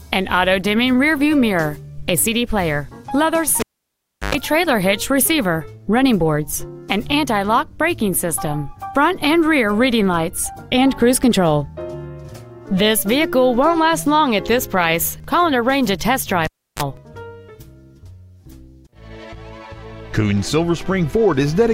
an auto dimming rearview mirror, a CD player, leather seats, a trailer hitch receiver, running boards, an anti lock braking system, front and rear reading lights, and cruise control. This vehicle won't last long at this price. Call and arrange a test drive now. Koons Silver Spring Ford is